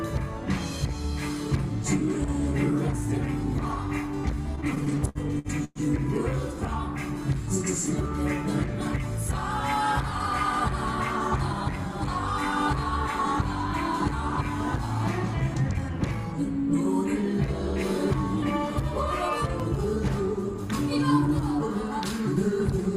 Jesus.